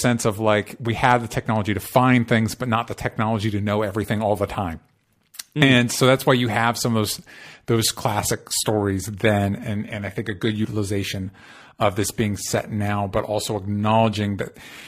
sense of like we had the technology to find things but not the technology to know everything all the time Mm. And so that's why you have some of those those classic stories then and and I think a good utilization of this being set now, but also acknowledging that